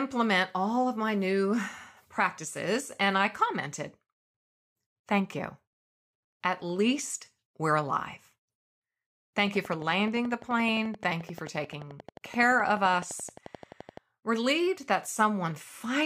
implement all of my new practices. And I commented, Thank you. At least we're alive. Thank you for landing the plane. Thank you for taking care of us. Relieved that someone finally